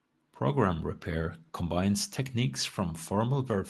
Program repair combines techniques from formal